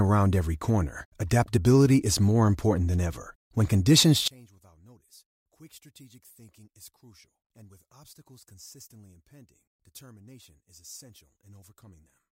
around every corner, adaptability is more important than ever. When conditions change without notice, quick strategic thinking is crucial. And with obstacles consistently impending, determination is essential in overcoming them.